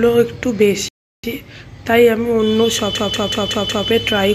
একটু বেশি তাই আমি অন্য শপে ট্রাই